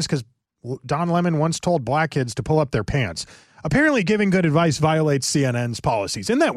because Don Lemon once told black kids to pull up their pants. Apparently, giving good advice violates CNN's policies. Isn't that